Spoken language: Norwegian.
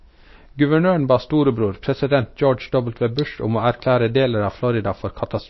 Guvernøren ba storebror, president George W. Bush, om å erklære deler av Florida for